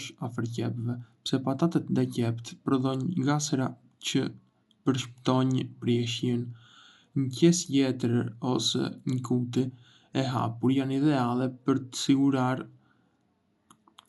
afër qepëve, pse patatet dhe qepët prodhojnë gazra që përshpejtojnë prishjen. Një qese letre ose një kuti e hapur janë ideale për të siguruar